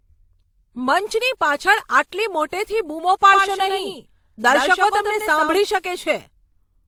મંચની પાછળ આટલી મોટેથી બૂમો પાડશો નહીં. દર્શકો તમને સાંભળી શકે છે.